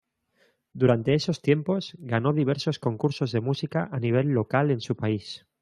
Durante esos tiempos ganó diversos concursos de música a nivel local en su país.